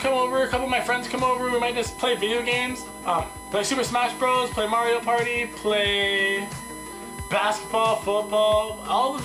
come over a couple of my friends come over we might just play video games um, play Super Smash Bros play Mario Party play basketball football all the